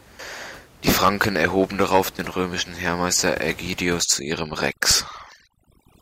Die Franken erhoben darauf den römischen Heermeister Aegidius zu ihrem "rex".